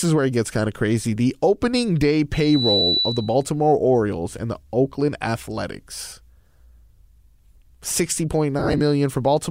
is where it gets kind of crazy. The opening day payroll of the Baltimore Orioles and the Oakland Athletics. 60.9 million for